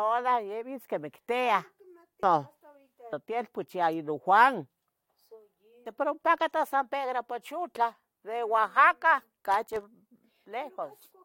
novalac yeh vitz quimectia notelpoch ya inon Juan, pero ompacah san Pedro Oaxaca, Puchutla de Oaxaca ocachi lejos,